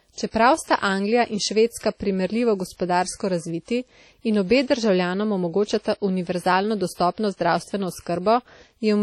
Čeprav sta Anglija in Švedska primerljivo gospodarsko razviti in obe državljanom omogočata univerzalno dostopno zdravstveno oskrbo, je